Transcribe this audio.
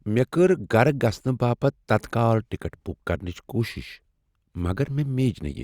مےٚ کٔر گھر گژھنہٕ باپتھ تتكال ٹکٹ بُک کرنٕچ کوٗشش مگر مےٚ میج نہٕ یہ۔